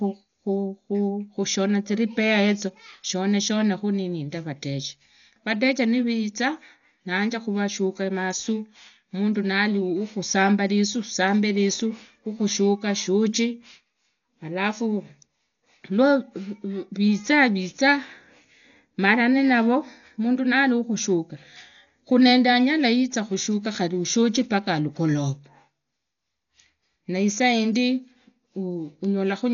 khushona zirepair yezo shone khu nininda vateja. Vateja niriiza vanje khuvashuka masau, mundu nali wakhusamba lisuu sambe lisuu wakhushuka shuji. Alafu lwa riza riza marane navo mindu navi wakushuka khurinandunyala yiza khushuka khundi ushuje paka alugolova naisaindi nyolakhu